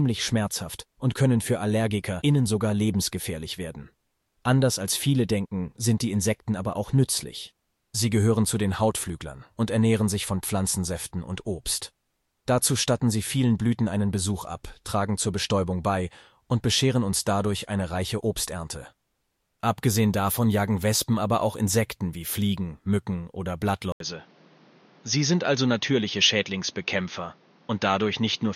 ziemlich schmerzhaft und können für Allergiker innen sogar lebensgefährlich werden. Anders als viele denken, sind die Insekten aber auch nützlich. Sie gehören zu den Hautflüglern und ernähren sich von Pflanzensäften und Obst. Dazu statten sie vielen Blüten einen Besuch ab, tragen zur Bestäubung bei und bescheren uns dadurch eine reiche Obsternte. Abgesehen davon jagen Wespen aber auch Insekten wie Fliegen, Mücken oder Blattläuse. Sie sind also natürliche Schädlingsbekämpfer und dadurch nicht nur